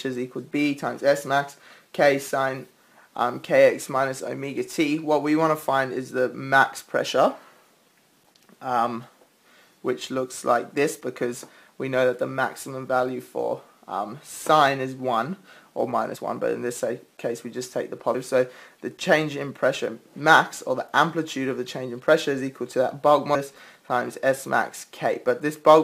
is equal B times S max, K sine um, kx minus omega t, what we want to find is the max pressure, um, which looks like this because we know that the maximum value for um, sine is 1 or minus 1, but in this case we just take the positive. So the change in pressure max, or the amplitude of the change in pressure, is equal to that bulk modulus times S max K. But this bulk